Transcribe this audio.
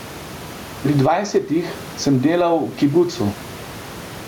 Pri dvajsetih sem delal v kibucu ...